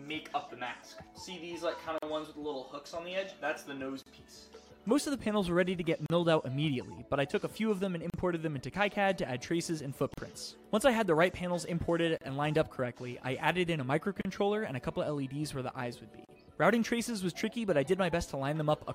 make up the mask. See these like kind of ones with little hooks on the edge? That's the nose piece. Most of the panels were ready to get milled out immediately, but I took a few of them and imported them into KiCad to add traces and footprints. Once I had the right panels imported and lined up correctly, I added in a microcontroller and a couple LEDs where the eyes would be. Routing traces was tricky, but I did my best to line them up